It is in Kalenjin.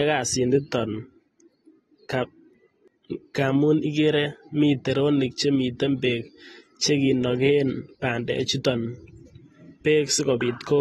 kasit niton ka ngamun mii teronik chekinogen pandek chuton beek sikopit ko